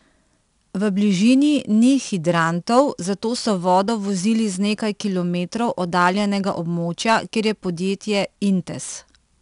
V bližini ni hidrantov, zato so vodo vozili z nekaj kilometrov oddaljenega območja, kjer je podjetje Intes.